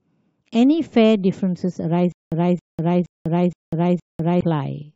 any fare difference arising apply